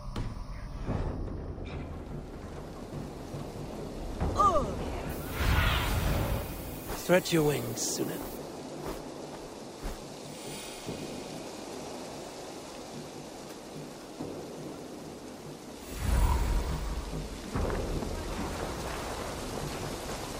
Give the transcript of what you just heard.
Stretch your wings, Sýnin.